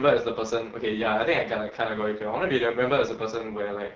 as the person okay ya I think I kind kinda like got I want to be remembered as a person where like